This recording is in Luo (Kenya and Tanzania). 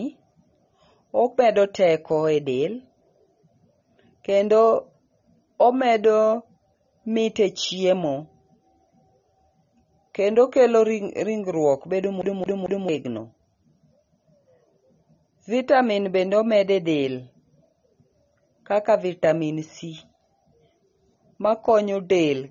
omedo teko e del, kendo omedo mit e chiemo. Kendo okelo ringruok bedo motegno. Vitamin bende omedo e del, kaka Vitamin C, ma konyo del